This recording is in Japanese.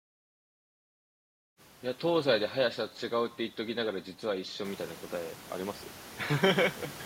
いや、東西で速さ違うって言っときながら実は一緒みたいな答えあります